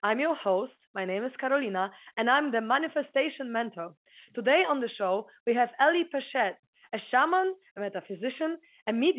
I'm your host. My name is Carolina, and I'm the manifestation mentor. Today on the show, we have Ellie Pechet, a shaman, a metaphysician, a medium,